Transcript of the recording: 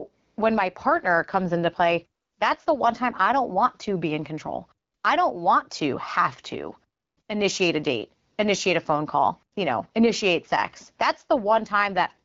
when my partner comes into play that's the one time i don't want to be in control i don't want to have to initiate a date initiate a phone call you know initiate sex that's the one time that